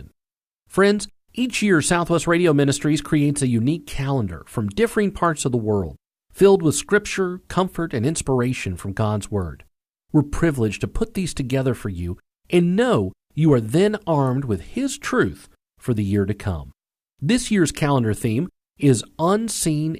Friends, each year Southwest Radio Ministries creates a unique calendar from differing parts of the world, filled with scripture, comfort, and inspiration from God's Word. We're privileged to put these together for you and know you are then armed with His truth for the year to come. This year's calendar theme is Unseen